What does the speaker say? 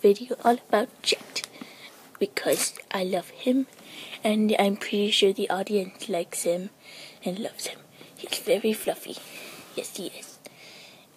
video all about Jet because I love him and I'm pretty sure the audience likes him and loves him. He's very fluffy. Yes, he is.